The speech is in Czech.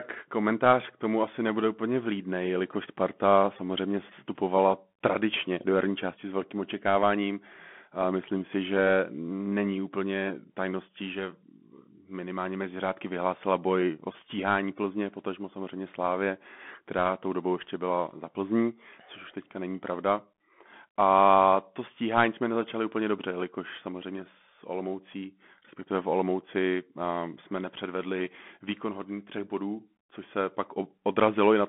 Tak komentář k tomu asi nebude úplně vlídný, jelikož Sparta samozřejmě vstupovala tradičně do jarní části s velkým očekáváním. A myslím si, že není úplně tajností, že minimálně mezi řádky vyhlásila boj o stíhání Plzně, potažmo samozřejmě Slávě, která tou dobou ještě byla za Plzní, což už teďka není pravda. A to stíhání jsme nezačali úplně dobře, jelikož samozřejmě s Olomoucí, respektive v Olomouci jsme nepředvedli výkon hodný třech bodů, což se pak odrazilo i na